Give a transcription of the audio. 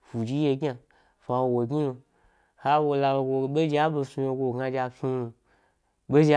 fadyi ɗye gyna, fawo wo gnilo, hawo la loɓo, ɓe ɗye a ɓe snuwo yna, woga le gna ɗye snu mwo, ɓedye